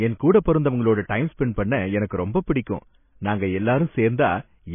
என்கூட பொறந்தவங்களோட time spent பண்ண எனக்கு ரொம்ப பிடிக்கும், நாங்க எல்லாரும் சேர்ந்தா